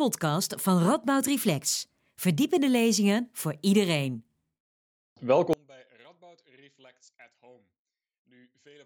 podcast van Radboud Reflex. Verdiepende lezingen voor iedereen. Welkom bij Radboud Reflex at Home. Nu velen